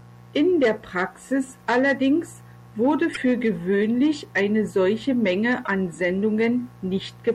In der Praxis allerdings wurde für gewöhnlich eine solche Menge an Sendungen nicht